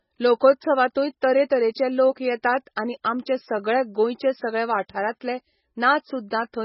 लोकोत्सवांतूय तरेतरेचे लोक येतात आनी आमचे सगळे गोंयचे सगळे वाठारांतलें नाच सुद्दां थंय